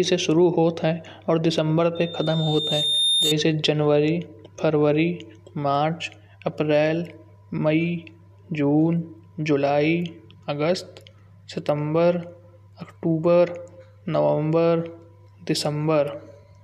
से शुरू होत है और दिसंबर पर खत्म होत है। जैसे जनवरी, फरवरी, मार्च, अप्रैल, मई, जून, जुलाई, अगस्त, सितंबर, अक्तूबर, नवंबर, दिसंबर।